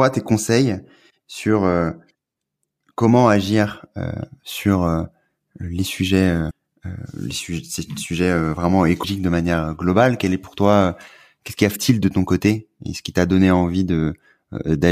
tes conseils sur comment agir sur les sujets les sujets, ces sujets vraiment écologiques de manière globale Quel est pour toi Qu'est-ce qui a fait il de ton côté et ce qui t'a donné envie de d'agir